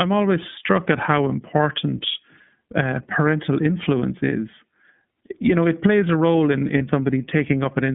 I'm always struck at how important uh, parental influence is. You know, it plays a role in in somebody taking up an